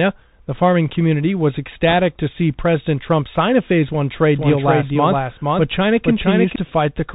The farming community was ecstatic to see President Trump sign a Phase 1 trade deal last month, but China continues to fight the